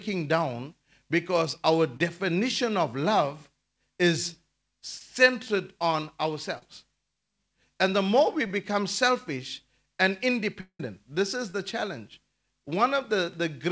down because our definition of love is centered on ourselves. And the more we become selfish and independent, this is the challenge. One of the, the